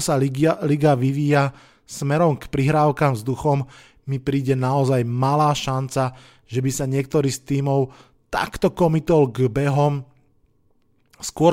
sa liga, liga vyvíja smerom k prihrávkam vzduchom, mi príde naozaj malá šanca, že by sa niektorý z tímov takto komitol k behom. Skôr